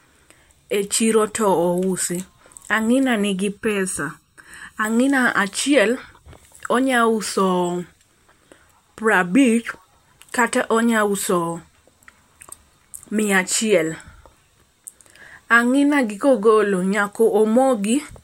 e chiro to ousi angina nigi pesa. Ang'ina achiel onya uso prabich kata onya uso mia achiel. Ang'ina gi kogolo nyako mogi